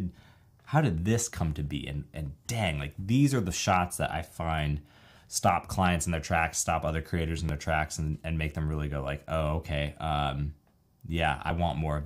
how did this come to be? And, and dang, like these are the shots that I find stop clients in their tracks, stop other creators in their tracks, and, and make them really go like, oh, okay, um, yeah, I want more of